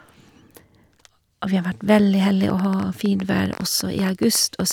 Og vi har vært veldig heldig å ha fint vær også i august og